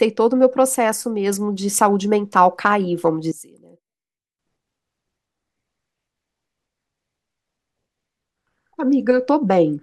todo o meu processo mesmo de saúde mental cair, vamos dizer, né? Amiga, eu tô bem.